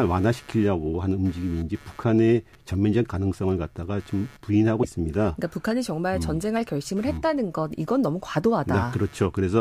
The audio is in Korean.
완화시키려고 하는 움직임인지 북한의 전면전 가능성을 갖다가 좀 부인하고 있습니다. 그러니까 북한이 정말 음. 전쟁할 결심을 음. 했다는 것 이건 너무 과도하다. 네, 그렇죠. 그래서